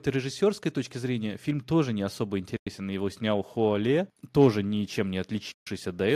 режиссерской точки зрения, фильм тоже не особо интересен. Его снял Хуале, тоже ничем не отличившийся до